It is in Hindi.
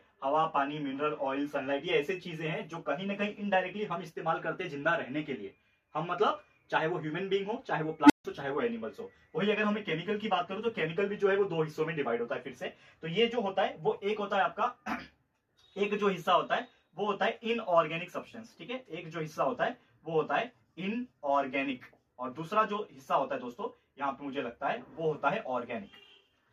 हवा पानी मिनरल ऑयल सनलाइट ये ऐसे चीजें हैं जो कहीं ना कहीं इनडायरेक्टली हम इस्तेमाल करते हैं जिंदा रहने के लिए हम मतलब चाहे वो ह्यूमन बींग हो चाहे वो हो चाहे वो एनिमल्स हो वही अगर हमें केमिकल की बात करूं तो केमिकल भी जो है वो दो हिस्सों में डिवाइड होता है फिर से तो ये जो होता है वो एक होता है आपका एक जो हिस्सा होता है वो होता है इनऑर्गेनिक सब्सटेंस ठीक है एक जो हिस्सा होता है वो होता है इनऑर्गेनिक और दूसरा जो हिस्सा होता है दोस्तों यहां पे मुझे लगता है वो होता है ऑर्गेनिक